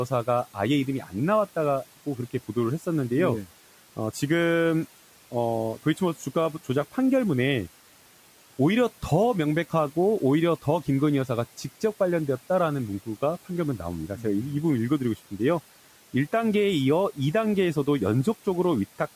여사가 아예 이름이 안 나왔다고 그렇게 보도를 했었는데요. 네. 어, 지금 어, 도이치모스 주가 조작 판결문에 오히려 더 명백하고 오히려 더 김건희 여사가 직접 관련되었다라는 문구가 판결문 나옵니다. 제가 이, 이 부분 읽어드리고 싶은데요. 1단계에 이어 2단계에서도 연속적으로 위탁된